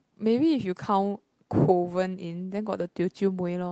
maybe if you count Kovan in then got the Teochew mui lor